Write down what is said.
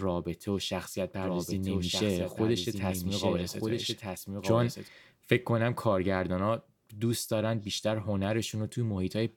رابطه و شخصیت پردازی نمیشه خودش تصمیم قابل ستایشه چون فکر کنم کارگردان ها دوست دارن بیشتر هنرشون رو توی محیط های